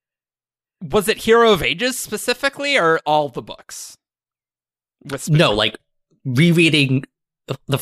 Was it Hero of Ages specifically, or all the books? No, like rereading the